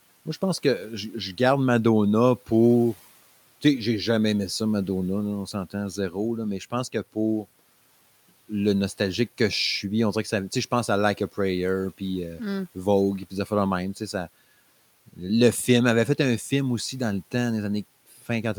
Moi, je pense que je garde Madonna pour. Tu sais, j'ai jamais aimé ça, Madonna, on s'entend zéro, là, mais je pense que pour le nostalgique que je suis, on dirait que ça. Tu sais, je pense à Like a Prayer, puis euh, mm. Vogue, puis The Fall tu sais, ça. Le film avait fait un film aussi dans le temps, des années fin